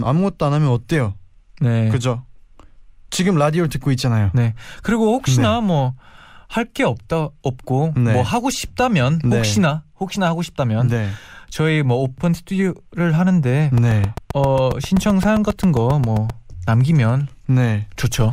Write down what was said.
네. 아무것도 안 하면 어때요? 네. 그죠? 지금 라디오를 듣고 있잖아요. 네. 그리고 혹시나 네. 뭐할 게 없다 없고 네. 뭐 하고 싶다면 네. 혹시나 혹시나 하고 싶다면 네. 저희 뭐 오픈 스튜디오를 하는데 네. 어 신청 사연 같은 거 뭐 남기면 네. 좋죠.